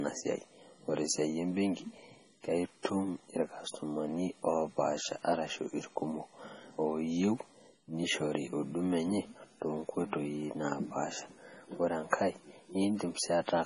ena siaai, ore esiaai embenki naa ituum lkastomani opaasha arashu irkumok ooyeu neishori huduma enyee to nkoitoii napaasha, ore enkae niindim sii ataa